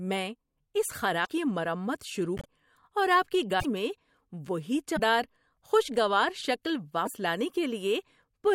‏میں اس خراش کی مرمت شروع اور آپ کی گاڑی میں وہی چمکدار، خوشگوار شکل واپس لانے کے لیے